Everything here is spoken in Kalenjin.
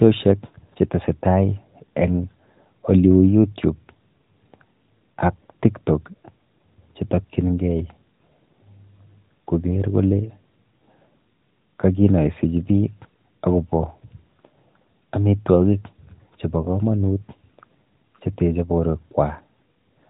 chetesei tai eng' ole uu YouTube ak tiktok chetokchingei koger kole kakinoisechi biik akobo amitwokik chebo kamanut chetechei borwekwak